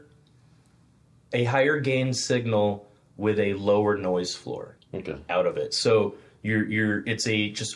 a higher gain signal with a lower noise floor okay. out of it. So you're you're it's a just